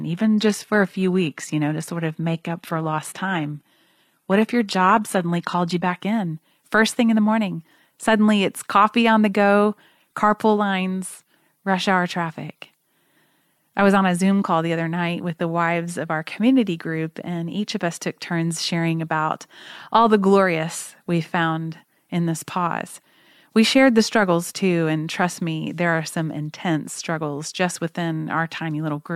even just for a few weeks, you know, to sort of make up for lost time? What if your job suddenly called you back in first thing in the morning? Suddenly it's coffee on the go, carpool lines, rush hour traffic. I was on a Zoom call the other night with the wives of our community group, and each of us took turns sharing about all the glorious we found in this pause. We shared the struggles too, and trust me, there are some intense struggles just within our tiny little